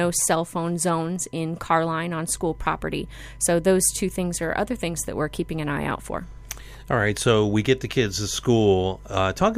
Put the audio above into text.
no cell phone zones in car line on school property. So, those two things are other things that we're keeping an eye out for. All right, so we get the kids to school. Uh, talk